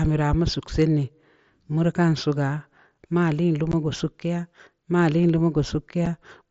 məra mu su siin nii mur kan suga ma lii lungue suttki ya-ma lii lungul suttkiya